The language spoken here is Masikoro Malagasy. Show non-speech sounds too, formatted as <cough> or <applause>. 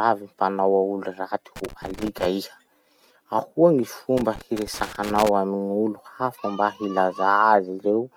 mpanao aoly raty ho alika iha. Ahoa ny fomba hiresahanao any gn'olo hafa <noise> mba hilazà azy ireo